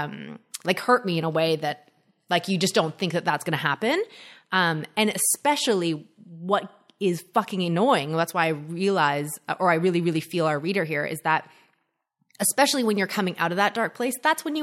um, like hurt me in a way that like you just don't think that that's going to happen. Um, and especially what is fucking annoying. That's why I realize, or I really, really feel our reader here is that, especially when you're coming out of that dark place, that's when you